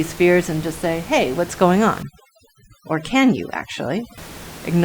these fears and just say, hey, what's going on? Or can you actually?